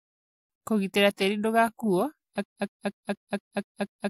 kũgitĩra tĩi ndũgakuo, aka